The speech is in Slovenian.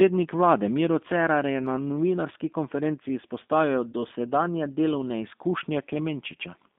vlade Miro Cerar je na novinarski konferenci izpostavil dosedanje delovne izkušnje Klemenčiča.